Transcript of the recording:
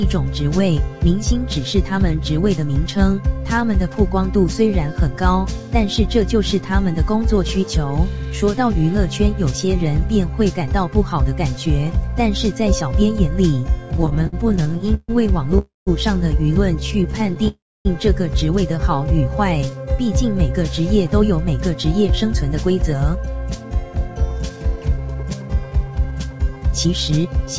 种职位，明星只是他们职位的名称。他们的曝光度虽然很高，但是这就是他们的工作需求。说到娱乐圈，有些人便会感到不好的感觉。但是在小编眼里，我们不能因为网络上的舆论去判定这个职位的好与坏，毕竟每个职业都有每个职业生存的规则。其实，现